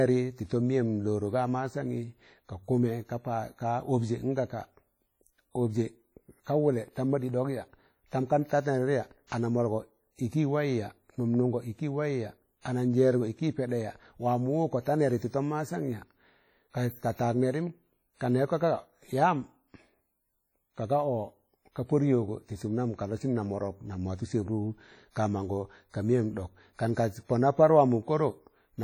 neri tị tọm miyẹm lọrọ ga masonị, ka kụ mẹ ka pa ka ọbjẹ ngaka, ọbjẹ ka wụlẹ ndam ma ɗị ɗọk ya? ana mọlgọ ịkị waijị ya? nụm nụngọ ịkị wayị ya? ananjẹẹrgọ ịkị pẹɗẹya?, wamọ wụ kọ ta nẹrị tọm masan ya? ka tag nẹrịm, ka nẹrụk kọka yam, ka ọ ka pọd yọgọ tị sụm nam ka losin wọrọp nam mọ watụ sẹbrụk ka- mangọ ka mịyẹm ɗọk, kanka pọna paar wa mọ kọrọ